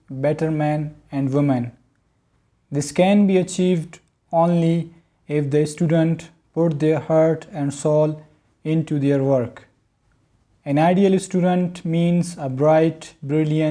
better men and women. This can be achieved only if the student put their heart and soul into their work. An ideal student means a bright, brilliant